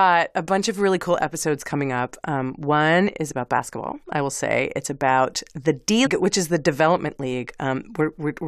got a bunch of really cool episodes coming up. Um, one is about basketball, I will say. It's about the D which is the development league. Um, we're, we're, we're,